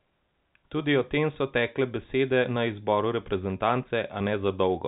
Tudi o tem so tekle besede na zboru reprezentance, a ne za dolgo.